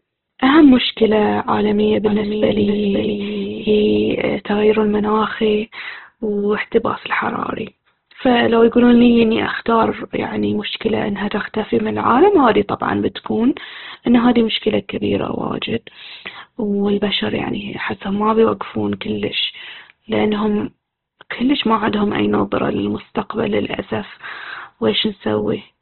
أهم مشكلة عالمية بالنسبة ليي هي التغير المناخي والاحتباس الحراري. فلو يقولون ليي اني اختار مشكلة انها تختفي من العالم هاذي طبعاً بتكون لأن هاذي مشكلة كبيرة واجد. والبشر يعني أحسهم ما بيوقفون كلش لأنهم كلش ما عندهم أي نظرة للمستقبل للأسف. ويش نسوي؟